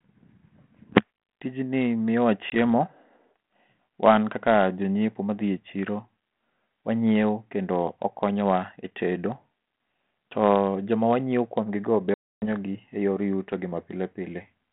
Tijni miyowa chiemo, wan kaka jonyiepo madhi e chiro, wanyiewo kendo okonyowa e tedo. To joma wanyiewo kuom gigo be okonyogi eyor yutogi mapile pile.